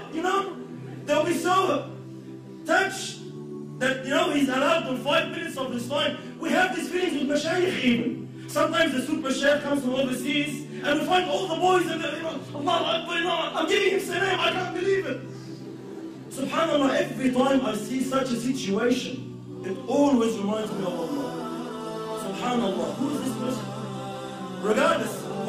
you know, they'll be so touched that, you know, he's allowed on five minutes of his time. We have these feelings with Mashaykh even. Sometimes the super sheikh comes from overseas and we find all the boys and they're, you know, Allah Akbar, you know, I'm giving him salam, I can't believe it. SubhanAllah, every time I see such a situation, it always reminds me of Allah. Subhanallah, who is this person? Regardless,